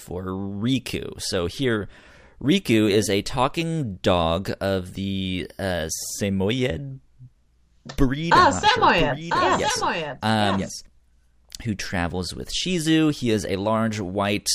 for. Riku. So here, Riku is a talking dog of the uh, Samoyed breed. Oh, Samoyeds. Sure. Yes. Yes. Um, who travels with Shizu. He is a large white